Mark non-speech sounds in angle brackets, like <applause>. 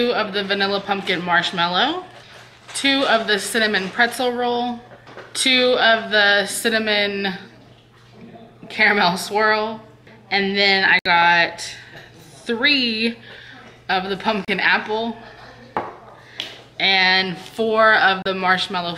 of the vanilla pumpkin marshmallow, two of the cinnamon pretzel roll, two of the cinnamon caramel <laughs> swirl, and then I got three of the pumpkin apple and four of the marshmallow